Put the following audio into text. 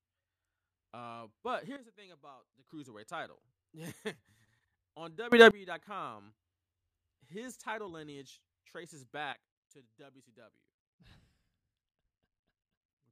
Uh, but here's the thing about the cruiserweight title. On WWE.com, his title lineage traces back to WCW.